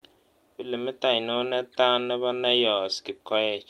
Pilimit ainon netaa ne po neyos' kipkoech